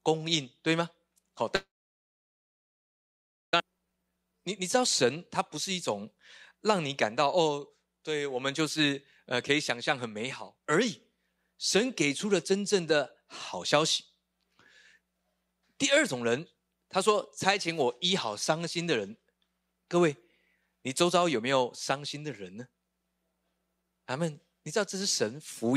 供应，对吗？好，当你你知道神他不是一种让你感到哦，对我们就是呃可以想象很美好而已。神给出了真正的好消息。第二种人，他说：“差遣我医好伤心的人。”各位，你周遭有没有伤心的人呢？阿门。你知道这是神福